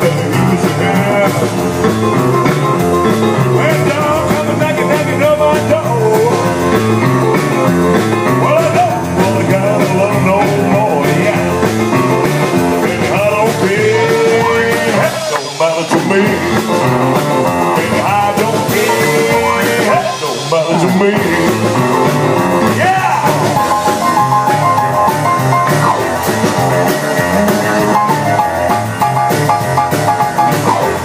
again. When knocking on my door. Well, I don't wanna no more, yeah. Baby, I don't care. don't matter to me. Baby, I don't care. don't matter to me.